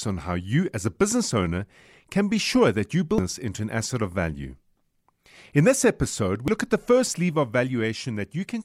on how you, as a business owner, can be sure that you're building business into an asset of value. In this episode, we look at the first lever of valuation that you can